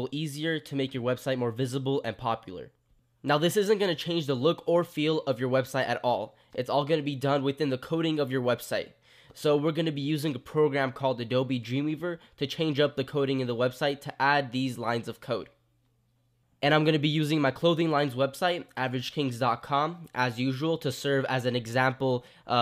easier to make your website more visible and popular. Now this isn't going to change the look or feel of your website at all. It's all going to be done within the coding of your website. So we're going to be using a program called Adobe Dreamweaver to change up the coding in the website to add these lines of code and I'm going to be using my clothing line's website, averagekings.com, as usual, to serve as an example uh,